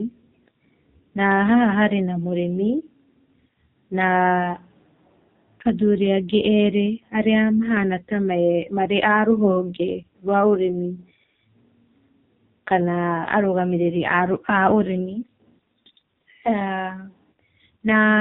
na haha harĩ na mũrĩmi na athuri angĩ erĩ mahana ta arĩ a rũhonge rwa ũrĩmi kana arũgamĩrĩri a ũrĩmi, na